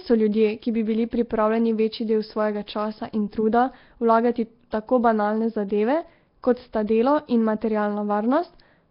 ljudje, ki bi bili pripravljeni večji del svojega časa in truda vlagati v tako banalne zadeve, kot sta delo in materialna varnost,